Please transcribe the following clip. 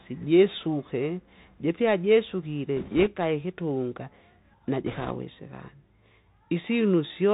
jesuke, jipya jesukile jikae ikitunga, najikawesekana, isyinu